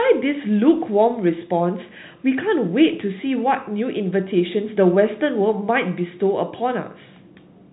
this lukewarm response we can't wait to see what new inventions the western world might bestow upon us